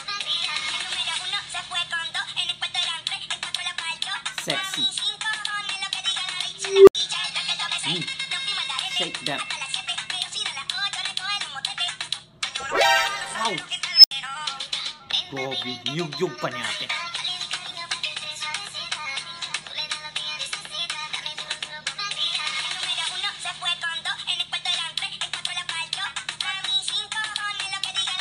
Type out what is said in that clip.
Mm. Shake that. Wow. yung-yung